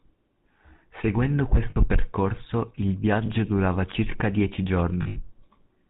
Seguendo questo percorso, il viaggio durava circa dieci giorni.